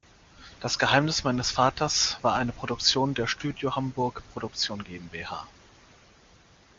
Das Geheimnis meines Vaters war eine Produktion der "Studio Hamburg Produktion GmbH".